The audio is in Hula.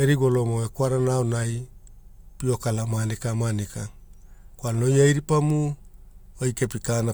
rigolomo e kwarana aonai pio kala maneka maneka kwalu oi airipamuoi kepi kana